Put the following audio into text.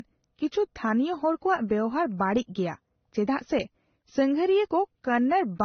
ᱠᱤᱪᱷᱩ ᱛᱷᱟᱹᱱᱤᱭᱚ ᱦᱚᱲ ᱠᱚᱣᱟᱜ ᱵᱮᱣᱦᱟᱨ ᱵᱟᱹᱲᱤᱡ ᱜᱮᱭᱟ ᱪᱮᱫᱟᱜᱥ ᱥᱮ ᱥᱟᱸᱜᱷᱟᱨᱤᱭᱟᱹ ᱠᱚ ᱠᱚᱱᱱᱚᱲ